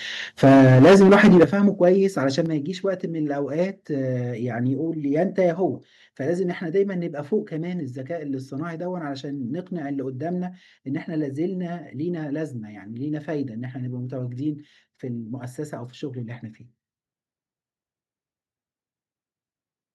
فلازم الواحد يبقى فاهمه كويس علشان ما يجيش وقت من الاوقات آه، يعني يقول يا انت يا هو فلازم احنا دايما نبقى فوق كمان الذكاء الاصطناعي دون علشان نقنع اللي قدامنا ان احنا لازلنا لينا لازمه يعني لينا فايده ان احنا نبقى متواجدين في المؤسسه او في الشغل اللي احنا فيه